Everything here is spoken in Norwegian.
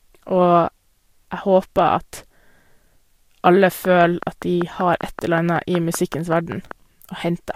Og jeg håper at alle føler at de har et eller anna i musikkens verden å hente, da.